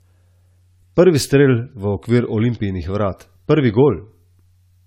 Prvi strel v okvir Olimpijinih vrat, prvi gol!